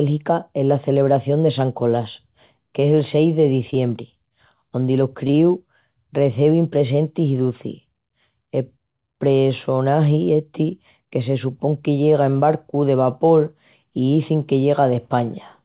Bélgica es la celebración de San Colás, qu'es el seis de deziembri, ondi los críus recebin presentis i ducis. El pressonagi esti, que se supon que llega en barcu de vapol, i izin que llega d'España.